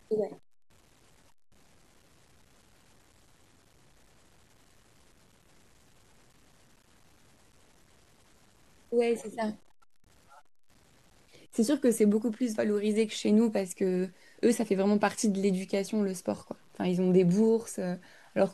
ouais, Ouais, c'est ça. C'est sûr que c'est beaucoup plus valorisé que chez nous parce que eux, ça fait vraiment partie de l'éducation, le sport, quoi. Enfin, ils ont des bourses, euh, alors